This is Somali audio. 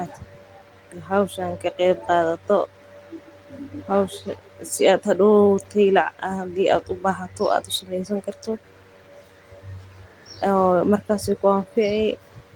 aad howshan ka qeyb qaato si aad hadoow hadii aad ubahato.